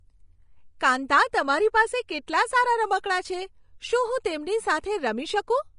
કાંતા, તમારી પાસે કેટલાં સારાં રમકડાં છે. શું હું તેમની સાથે રમી શકું?